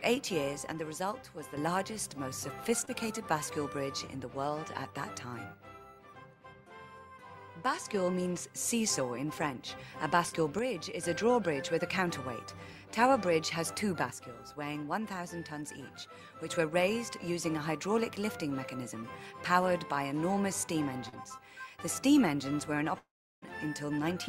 eight years, and the result was the largest, most sophisticated bascule bridge in the world at that time. Bascule means seesaw in French. A bascule bridge is a drawbridge with a counterweight. Tower Bridge has two bascules weighing 1,000 tons each, which were raised using a hydraulic lifting mechanism powered by enormous steam engines. The steam engines were in until